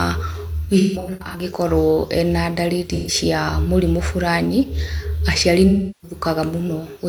hihi mwana angĩkorwo ena ndariri cia mũrimũ fulani, aciari maguthũkaga mũno